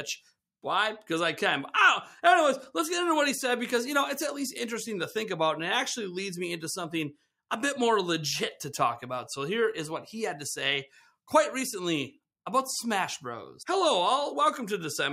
Why? Because I can. Oh, anyways, let's get into what he said because, you know, it's at least interesting to think about, and it actually leads me into something a bit more legit to talk about. So here is what he had to say quite recently about Smash Bros. Hello, all. Welcome to December,